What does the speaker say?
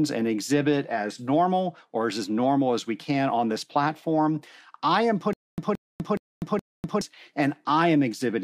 and exhibit as normal or as, as normal as we can on this platform. I am putting and I am exhibiting